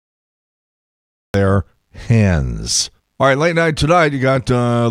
their hands. All right, late night tonight, you got uh,